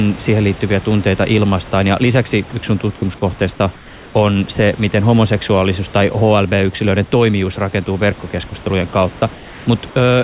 siihen liittyviä tunteita ilmaistaan. Ja lisäksi yksi sun tutkimuskohteesta on se, miten homoseksuaalisuus tai HLB-yksilöiden toimijuus rakentuu verkkokeskustelujen kautta. Mutta